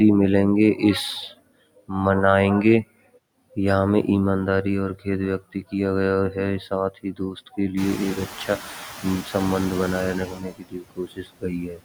मिलेंगे इस मनाएंगे। या मैं इमानदारी और खेद व्यक्त किया गया है, साथ ही दोस्त के लिए एक अच्छा संबंध बनाए रखने की लिए कोशिश करी है।